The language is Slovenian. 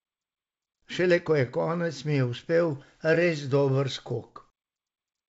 Šele ko je konec, mi je uspel res dober skok.